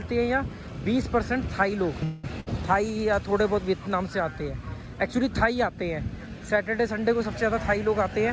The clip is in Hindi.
हैं या 20 परसेंट थाई लोग थाई या थोड़े बहुत वियतनाम से आते हैं एक्चुअली थाई आते हैं सैटरडे संडे को सबसे ज़्यादा थाई लोग आते